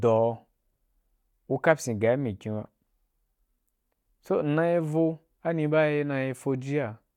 doa u kapyen ko be pu u mai doa u kapyen gai mkyin ba so m nai vo ani bai fo afaga